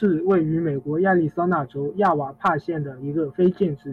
是位于美国亚利桑那州亚瓦派县的一个非建制